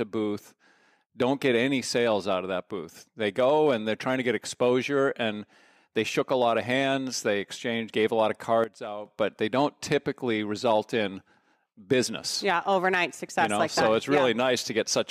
a booth don't get any sales out of that booth. They go and they're trying to get exposure and they shook a lot of hands, they exchanged, gave a lot of cards out, but they don't typically result in business. Yeah, overnight success you know? like so that. it's really yeah. nice to get such